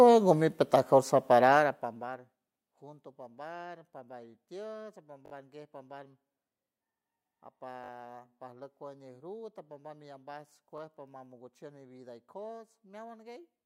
gumi petocosa parar apambar junto pambar pambari tior bombarguer pambar apa parlok por mi ruta pambarb mi ambast cuest pomamuguchiew mi vida ikots me awuan guey